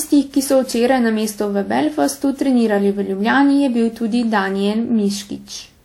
tistih, ki so včeraj namesto v Belfastu trenirali v Ljubljani, je bil tudi Danijel Miškić.